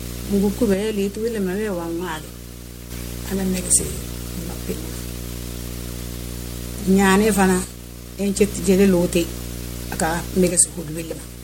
Ngugube liiti willi ma wee wi anwaagi, anan megesi nɓab billi ma. Ñaani he fana, he nédti jéde luuti, aga megesi hódi willi ma,